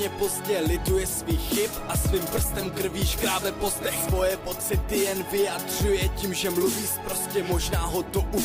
pozdě Lituje svých chyb a svým prstem krví škrábe postech Svoje pocity jen vyjadřuje tím, že mluví prostě Možná ho to